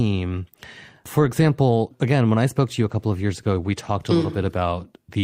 team. For example, again, when I spoke to you a couple of years ago, we talked a little mm. bit about